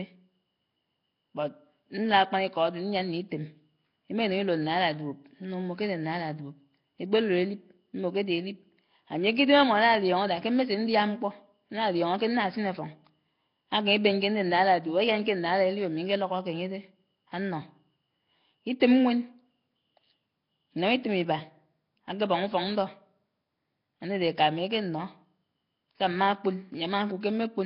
bot ñlad ákpánikó adé ñnian ñnè ítém, éma énuñ ílòd ñnálá duob, ñnuñ mmò k'édé ñnálá duob, ékpèlòd élib, mmò k'édé élib, áyé k'ídem ámó álá lióñó dat kè mmèsè ñdià mkpó, ánálióñó ké nna sínè áfoñ, ákèmi íben ñjen dè ñnálá duob álián ké ñnálá élib ámi ñkélókóké ányé dé annó. Ítém ñwèn, ánám ítém íbá ákébàñà ufok ñndó, ándèdè èkámi ákè ñnó. sà mmàkpon, anyèmakud kè mmèkpòn